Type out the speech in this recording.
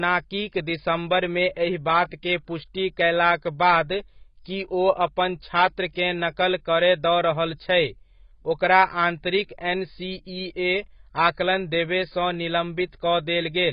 तरनाकीक दिसम्बर मे एहि बात के पुष्टि कयलाक बाद कि ओ अपन छात्रकेँ नकल करय दऽ रहल छै, ओकरा आन्तरिक एनसीइए आकलन देबय सँ निलम्बित कऽ देल गेल।